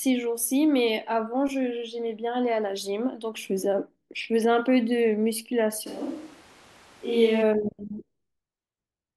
ces jours-ci, mais avant, je- j'aimais bien aller à la gym, donc je faisais, je faisais un peu de musculation. Et euh,